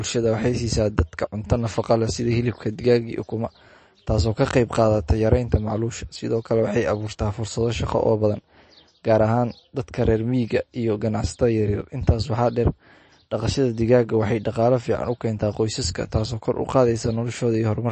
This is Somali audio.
bulshada, waxay sisa dadka cunta nafaga leh, sidii xilibka digaga iyo ukuma, taaso kaqeyb qadate yarenta maclusha, Sidhokale waxay awurta fursado shago oo badan, gaar ahan dadka rere migaaa iyo ganacsatada yaryar, intas waxa deer daqashada digaaga waxay daqalaa fican u kenta qoysasha taaso kor uqadeyso nolashoda iyo hormarka